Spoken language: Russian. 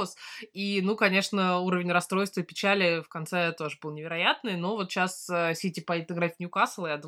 и, ну, конечно, уровень расстройства и печали в конце тоже был невероятный, но вот сейчас э, Сити поедет играть в Ньюкасл, и я думаю,